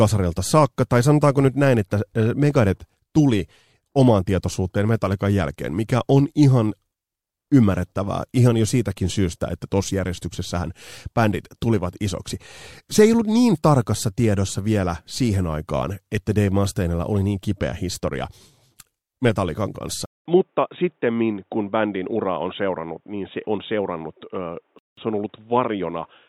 kasarilta saakka, tai sanotaanko nyt näin, että äh, Megadeth tuli omaan tietoisuuteen Metallican jälkeen, mikä on ihan ymmärrettävää, ihan jo siitäkin syystä, että tuossa järjestyksessähän bändit tulivat isoksi. Se ei ollut niin tarkassa tiedossa vielä siihen aikaan, että Dave Mustaineilla oli niin kipeä historia Metallikan kanssa. Mutta sitten kun bändin ura on seurannut, niin se on seurannut, se on ollut varjona